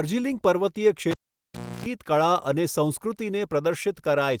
દાર્જિલિંગ પર્વતીય સંગીત કળા અને સંસ્કૃતિને પ્રદર્શિત કરાય